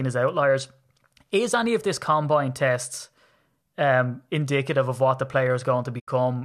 as outliers. Is any of this combine tests um, indicative of what the player is going to become.